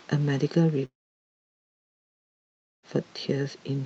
a medical report suffered tears in